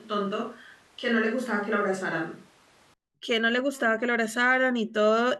tonto que no le gustaba que lo abrazaran. Que no le gustaba que lo abrazaran y todo.